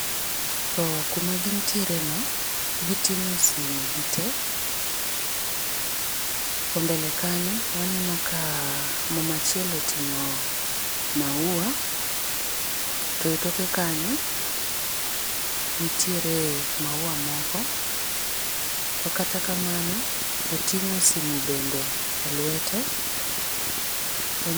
to kuma gintiere no giting'o simu gite. To mbele kanyo waneno ka mama achiel oting'o maua to e toke kanyo nitiere maua moko, to kata kamano, tong'o simu bende e lwete. To